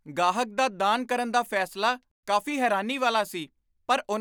ਗਾਹਕ ਦਾ ਦਾਨ ਕਰਨ ਦਾ ਫੈਸਲਾ ਕਾਫ਼ੀ ਹੈਰਾਨੀ ਵਾਲਾ ਸੀ, ਪਰ ਉਨ੍ਹਾਂ